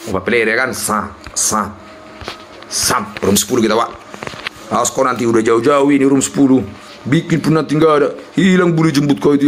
Pak player ya kan sap sap sap. Room 10 kita, Pak. Awas kau nanti udah jauh-jauh ini room 10. Bikin pun nanti nggak ada. Hilang bulu jembut kau itu.